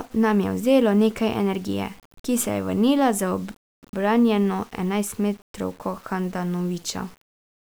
nam je vzelo nekaj energije, ki se je vrnila z obranjeno enajstmetrovko Handanovića.